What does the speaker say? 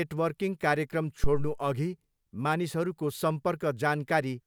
networking कार्यक्रम छोड्नुअघि मानिसहरूको सम्पर्क जानकारी